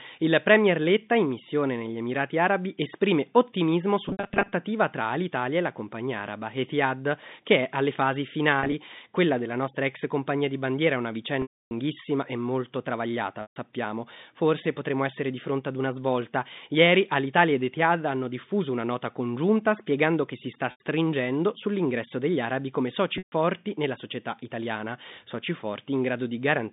Il Premier Letta, in missione negli Emirati Arabi, esprime ottimismo sulla trattativa tra Alitalia e la compagnia araba Etihad, che è alle fasi finali. Quella della nostra ex compagnia di bandiera è una vicenda lunghissima e molto travagliata, sappiamo. Forse potremo essere di fronte ad una svolta. Ieri Alitalia ed Etihad hanno diffuso una nota congiunta spiegando che si sta stringendo sull'ingresso degli arabi come soci forti nella società società italiana, soci forti in grado di garantire